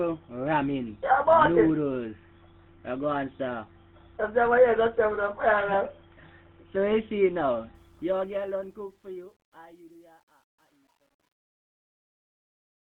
for ramen, yeah, about noodles. It. Go on, sir. That's the you got them prayer, So you see now, your girl don't cook for you, I you do ya, I, I eat some biscuit on Sunday. She cooks